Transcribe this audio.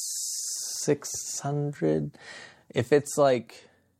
six hundred. If it's like,